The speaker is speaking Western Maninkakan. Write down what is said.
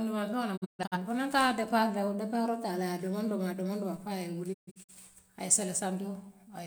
Fondemansion o lemuŋ daa taa woo mann taala depaaroo aye woo depaaroo taale aya doomaŋ doomaŋ a doomaŋ doomaŋ foo aye wuli aye sele santoo aye